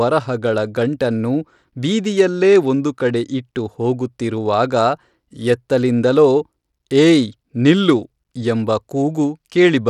ವರಹಗಳ ಗಂಟನ್ನು ಬೀದಿಯಲ್ಲೇ ಒಂದು ಕಡೆ ಇಟ್ಟು ಹೋಗುತ್ತಿರುವಾಗ ಎತ್ತಲಿಂದಲೋ ಏಯ್‌ ನಿಲ್ಲು, ಎಂಬ ಕೂಗು ಕೇಳಿ